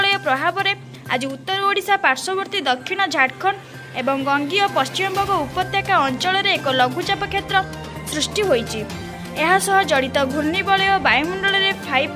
ପ୍ରଭାବରେ ଆଜି ଉତ୍ତର ଓଡ଼ିଶା ପାର୍ଶ୍ୱବର୍ତ୍ତୀ ଦକ୍ଷିଣ ଝାଡ଼ଖଣ୍ଡ ଏବଂ ଗଙ୍ଗୀୟ ପଶ୍ଚିମବଙ୍ଗ ଉପତ୍ୟକା ଅଞ୍ଚଳରେ ଏକ ଲଘୁଚାପ କ୍ଷେତ୍ର ସୃଷ୍ଟି ହୋଇଛି ଏହାସହ ଜଡ଼ିତ ଘୂର୍ଣ୍ଣିବଳୟ ବାୟୁମଣ୍ଡଳରେ ଫାଇଭ୍